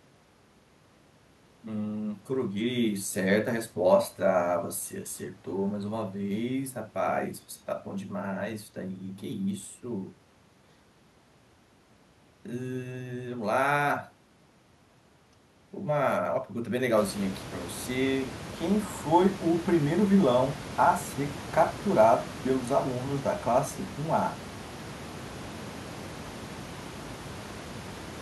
Hum, Kurogiri, certa resposta. Você acertou mais uma vez, rapaz. Você tá bom demais. Isso daí, que isso? Hum, vamos lá. Uma, uma pergunta bem legalzinha aqui para você. Quem foi o primeiro vilão a ser capturado pelos alunos da classe 1A?